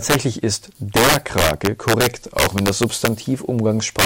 Tatsächlich ist der Krake korrekt, auch wenn das Substantiv umgangssprachlich